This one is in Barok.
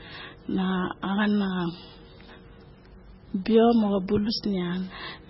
ana vaxana bio moxo bulus nian